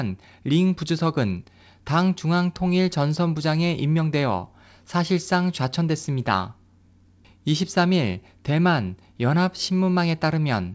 링 부주석은 당 중앙통일 전선부장에 임명되어 사실상 좌천됐습니다. 23일 대만 연합신문망에 따르면